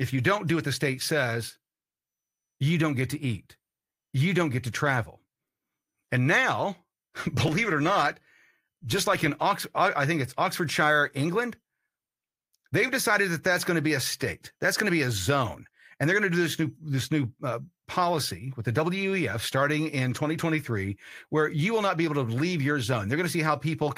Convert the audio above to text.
If you don't do what the state says, you don't get to eat, you don't get to travel. And now, believe it or not, just like in Ox- I think it's Oxfordshire, England, they've decided that that's going to be a state. That's going to be a zone and they're going to do this new this new uh, policy with the WEF starting in 2023, where you will not be able to leave your zone. They're going to see how people